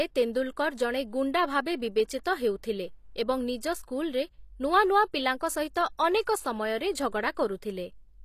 ତେନ୍ଦୁଲ୍‌କର୍‌ ଜଣେ ଗୁଣ୍ଡା ଭାବେ ବିବେଚିତ ହେଉଥିଲେ ଏବଂ ନିଜ ସ୍କୁଲ୍‌ରେ ନୂଆ ନୂଆ ପିଲାଙ୍କ ସହିତ ଅନେକ ସମୟରେ ଝଗଡ଼ା କରୁଥିଲେ ।